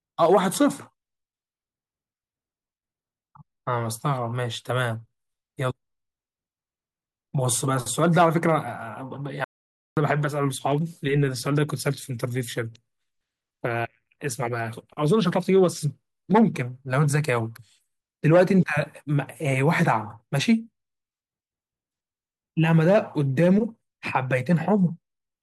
اه واحد صفر انا مستغرب ماشي تمام يلا بص بقى السؤال ده على فكره آه، آه، يعني ده بحب اساله لاصحابي لان السؤال ده كنت سالته في انترفيو في شركه فاسمع بقى اظن مش هتعرف تجيبه بس ممكن لو انت ذكي قوي دلوقتي انت م- آه، واحد اعمى ماشي لا ما ده قدامه حبيتين حمر